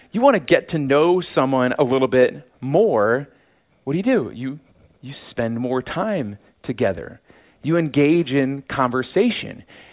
you want to get to know someone a little bit more, what do you do? You you spend more time together. You engage in conversation